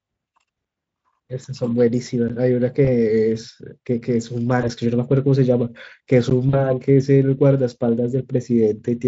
Esas son buenísimas. Hay una que es, que, que es un man, es que yo no me acuerdo cómo se llama, que es un man que es el guardaespaldas del presidente y